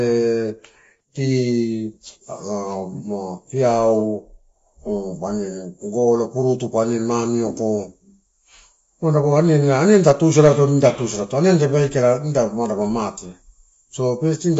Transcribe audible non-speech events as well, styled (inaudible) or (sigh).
tea ah. Kiau ah (unintelligible) golo purutu pa aniani mamioko. Umada aniani ta tusalato nida tusadato aniani tape aikala nida madapa mate. So first thing